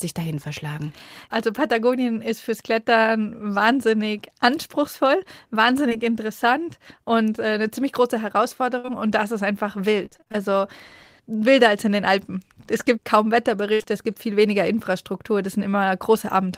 sich dahin verschlagen? Also Patagonien ist fürs Klettern wahnsinnig anspruchsvoll, wahnsinnig interessant und äh, eine ziemlich große Herausforderung und das ist einfach wild. Also wilder als in den Alpen. Es gibt kaum Wetterberichte, es gibt viel weniger Infrastruktur. Das sind immer große Abenteuer,